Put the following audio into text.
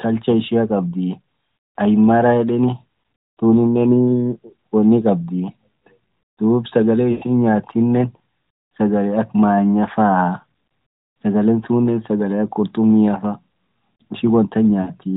culcture ishia qabdi almara edeni dub sagale ishin nyatine sagale ak manya faa sagale tunne sagale ak kurtumia faa ishin won tan manyira